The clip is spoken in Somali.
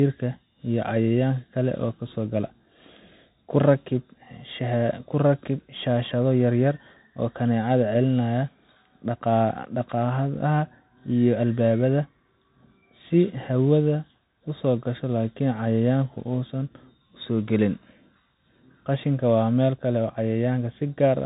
jiirka iyo cayayanka kale oo kasoo gala kurakib shaashada yaryar oo kaneecada celinaaya daaqadaha iyo albaabada si hawada usoo gasho lakin cayayanku usoo galin. Qashinka waa meel kale oo cayayanka si gaar